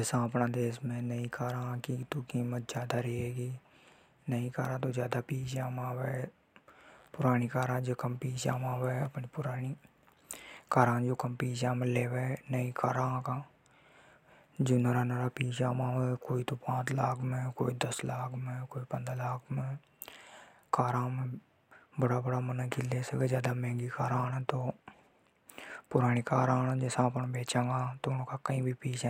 जसा अपणा देश में नई कारा आगी । नई कारा की कीमत ज्यादा रेगी। पुरानी कम पिसा में आवे। नई कारा कोई पाँच लाख में कोई दस लाख में आवे। पुरानी कारा का कई भी पिसा